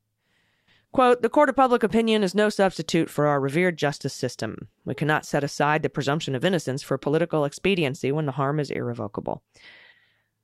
Quote, the court of public opinion is no substitute for our revered justice system. We cannot set aside the presumption of innocence for political expediency when the harm is irrevocable.